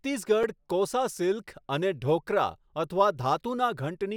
Chhattisgarh 'Kosa silk' અને 'ઢોક્રા' અથવા 'ધાતુના ઘંટની